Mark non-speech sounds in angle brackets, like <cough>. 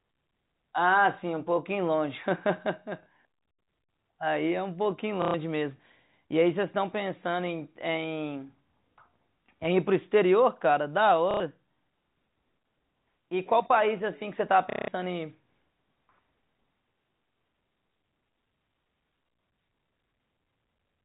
Ah, sim, um pouquinho longe. <laughs> Aí é um pouquinho longe mesmo. E aí vocês estão pensando em, em, em ir pro exterior, cara? Da hora. E qual país assim que você tá pensando em ir?